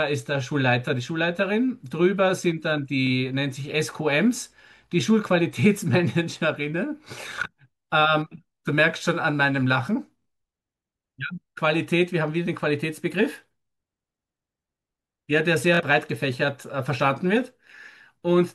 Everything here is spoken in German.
ist der Schulleiter, die Schulleiterin, drüber sind dann die, nennt sich SQMs, die Schulqualitätsmanagerinnen. Ähm, du merkst schon an meinem Lachen. Qualität, wir haben wieder den Qualitätsbegriff. ja, der sehr breit gefächert äh, verstanden wird. Und